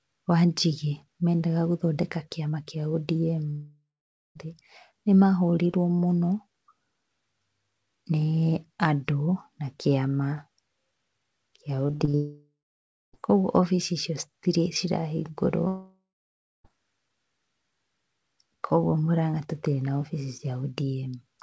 Wanjigĩ mendaga gũthondeka kĩama kĩa ODM kaũntĩ nĩ mahũrirwo mũno nĩ andũ na kĩama kĩa ODM, koguo wabici ciao citirĩ cirahingũrĩo koguo Mũrang'a tũtirĩ na wabici cia ODM,